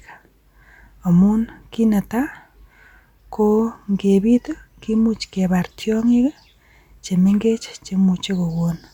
amun kit netai ko ingebiit i,kibuuch kebar tiongiik che mengech cheimuche kokon